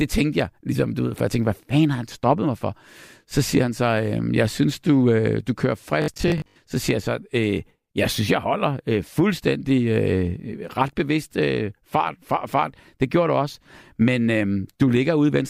det tænkte jeg, ligesom, du ved, for jeg tænkte, hvad fanden har han stoppet mig for? Så siger han så, øh, jeg synes, du, øh, du kører frisk til. Så siger jeg så, øh, jeg synes, jeg holder øh, fuldstændig øh, ret bevidst øh, fart, fart, fart. Det gjorde du også. Men øh, du ligger ude i venstre